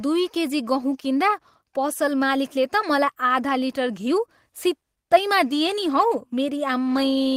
दुई केजी गहुँ किन्दा पसल मालिकले त मलाई आधा लिटर घिउ सित्तैमा दिए नि हौ। मेरी आम्मै!